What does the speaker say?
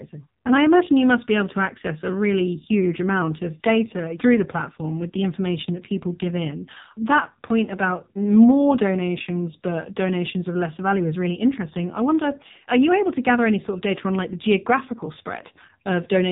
And I imagine you must be able to access a really huge amount of data through the platform with the information that people give in. That point about more donations, but donations of less value is really interesting. I wonder, are you able to gather any sort of data on like the geographical spread of